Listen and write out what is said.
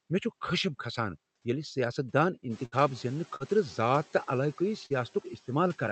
مےٚ چُھ خشم كھسان ییلہِ سیاستدان انتخاب زیننہٕ خٲطرٕ ذات تہٕ علاقٲیی سیاستُك استمال